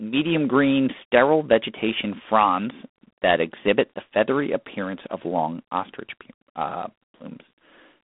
medium green, sterile vegetation fronds that exhibit the feathery appearance of long ostrich uh, plumes.